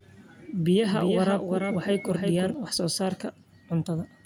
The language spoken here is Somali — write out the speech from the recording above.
Biyaha waraabku waxay kordhiyaan wax soo saarka cuntada.